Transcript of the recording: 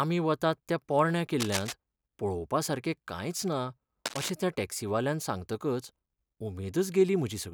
आमी वतात त्या पोरण्या किल्ल्यांत पळोवपा सारकें कांयच ना अशें त्या टॅक्सीवाल्यान सांगतकच उमेदच गेली म्हजी सगळी.